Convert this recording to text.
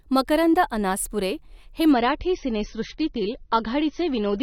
मकरंद अनासपुरे हे मराठी सिनेसॄष्टीतील आघाडीचे विनोदी